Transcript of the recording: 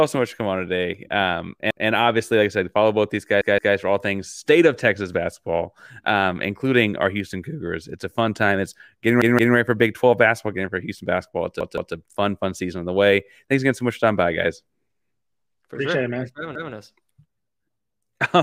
all so much for coming on today. Um, and obviously, like I said, follow both these guys for all things state of Texas basketball, um, including our Houston Cougars. It's a fun time. It's getting ready for Big 12 basketball, getting ready for Houston basketball. It's a fun, fun season on the way. Thanks again so much for stopping by, guys. For Appreciate sure. it, man. Thanks for having us. All